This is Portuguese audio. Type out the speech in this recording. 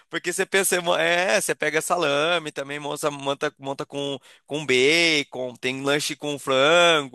Porque você pensa, mo- é, você pega salame também, monta, monta, monta com, com bacon, tem lanche com frango,